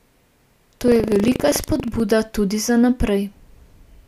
To je velika spodbuda tudi za naprej.